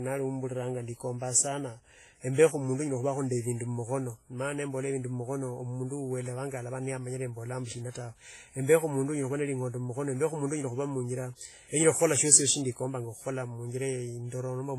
naluomburiranya embakho omundu ole ne bindu mumakhono mbe onyala khukhala shiosi shiendi khombanga khukhola munjira indoro.